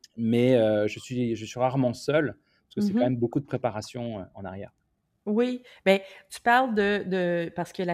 mais je, suis, je suis rarement seul, parce que c'est mmh quand même beaucoup de préparation en arrière. Oui, mais tu parles de, de, parce que la